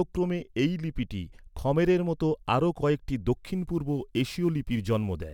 কালক্রমে এই লিপিটি খ্‌মেরের মতো আরও কয়েকটি দক্ষিণ পূর্ব এশীয় লিপির জন্ম দেয়।